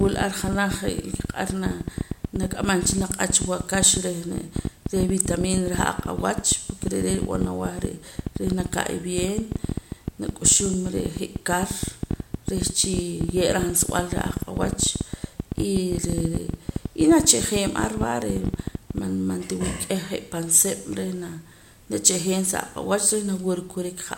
wula ar janaj je' naq'ar nak'amam cha naq'ach waakax reh vitamina reh aq'awach porque re' re' nrib'an aweh re' reh naka'ya bien nak'uxum je' kar reh chiye' raansub'al reh aq'awach y reh re' y nacha'jeem ar va reh man mantiwii' k'eh je' pan sib' reh na nacha'jeem sa aq'awach reh nawura kurik